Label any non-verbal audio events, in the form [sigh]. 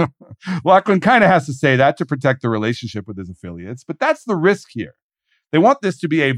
[laughs] Lachlan kind of has to say that to protect the relationship with his affiliates, but that's the risk here. They want this to be a